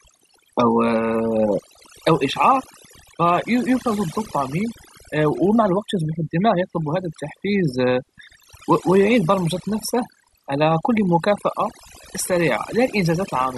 او آه، او اشعار فيفرز الدوبامين آه، ومع الوقت يصبح الدماغ يطلب هذا التحفيز آه، و- ويعيد برمجة نفسه على كل مكافأة سريعة لا الإنجازات